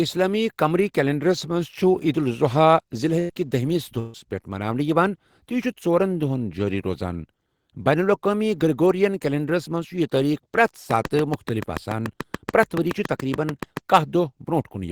اسلامی قمری کیلنڈرس مَنٛز چھُ عید الاضحی دُ الحجاہ کِس دٔہمس دۄہس پؠٹھ یوان تہٕ چھِ ژورن دۄہَن جٲری روزان بین الاقوٲمی گریگورین کیلنڈرس مَنٛز چھِ یہِ تٲریخ پرَٛتھ ساتہٕ مُختَلِف آسان پرؠتھ ؤریہِ چھ تَقریٖبن کاہ دۄہ برٛونٛہہ کن